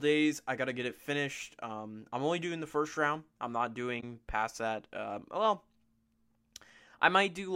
days. I got to get it finished. Um, I'm only doing the first round. I'm not doing past that. Uh, well, I might do